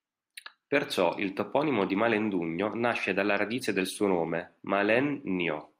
Perciò il toponimo di Melendugno nasce dalla radice del suo nome, Malen-nio.